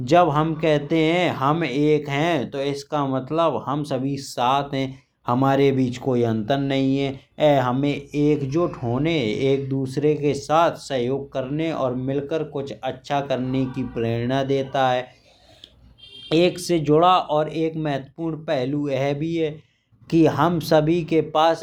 जब हम कहते हैं हम एक हैं तो इसका मतलब है हम सभी साथ हैं। हमारे बीच कोई अंतर नहीं है। ये हमें एकजुट होने एक दूसरे के साथ सहयोग करने और मिलके कुछ अच्छा करने की प्रेरणा देता है। एक से जुड़ा एक महत्वपूर्ण पहलू ये भी है कि हम सब के पास